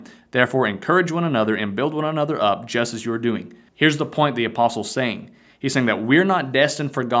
Therefore, encourage one another and build one another up, just as you are doing. Here's the point the apostle's saying He's saying that we're not destined for God's